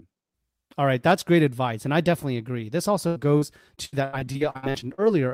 All right, that's great advice. And I definitely agree. This also goes to that idea I mentioned earlier